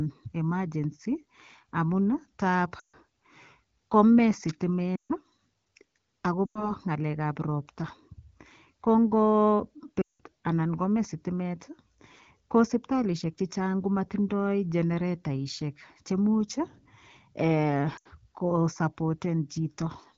emergency amun tapkome sitimet akobo ng'alek ap ropta kongopet anan kome sitimet kosipitalishek chechang' komatindoi generetaishek chemuch kosapoten chito